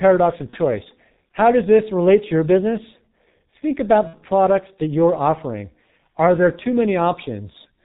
paradox of choice. How does this relate to your business? Think about products that you're offering. Are there too many options?